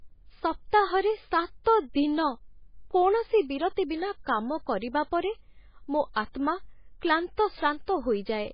ସପ୍ତାହରେ ସାତ ଦିନ କୌଣସି ବିରତି ବିନା କାମ କରିବା ପରେ ମୋ ଆତ୍ମା କ୍ଲାନ୍ତଶ୍ରାନ୍ତ ହୋଇଯାଏ